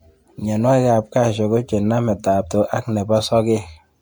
Mionwokikab cashew ko chenome taptok ak nebo sokek